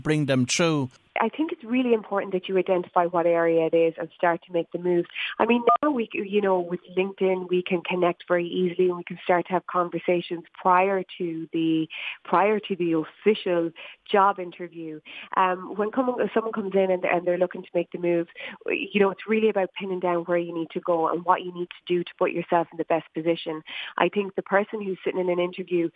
bring them through I think it's really important that you identify what area it is and start to make the move. I mean, now we, you know, with LinkedIn, we can connect very easily and we can start to have conversations prior to the prior to the official job interview. Um, when come, someone comes in and, and they're looking to make the move, you know, it's really about pinning down where you need to go and what you need to do to put yourself in the best position. I think the person who's sitting in an interview